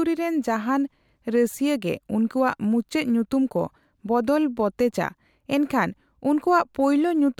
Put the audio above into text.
ᱡᱩᱨᱤ ᱨᱮᱱ ᱡᱟᱦᱟᱱ ᱨᱟᱹᱥᱤᱭᱟᱹᱜᱮ ᱩᱱᱠᱩᱣᱟᱜ ᱢᱩᱪᱟᱹᱫ ᱧᱩᱛᱩᱢ ᱠᱚ ᱵᱚᱫᱚᱞ ᱵᱚᱛᱮᱡᱟ, ᱮᱱᱠᱷᱟᱱ ᱩᱱᱠᱩᱣᱟᱜ ᱯᱳᱭᱞᱳ ᱧᱩᱛᱩᱢ